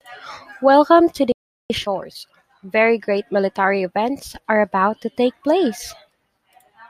Welcome to these shores, very great military events are about to take place!